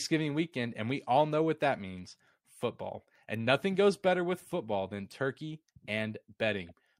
Thanksgiving weekend, and we all know what that means football. And nothing goes better with football than turkey and betting.